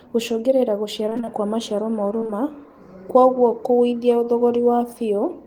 Gũcũngĩrĩria gũciarana Kwa maciaro moru ma kwoguo kũgũithia thogorĩ wafio